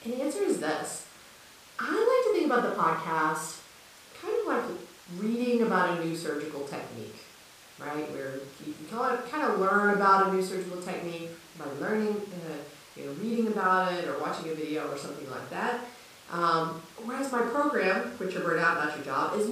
And the answer is this I like to think about the podcast kind of like reading about a new surgical technique, right? Where you can kind of learn about a new surgical technique by learning, uh, you know, reading about it or watching a video or something like that. Um, whereas my program, Quit Your Burnout, Not Your Job, is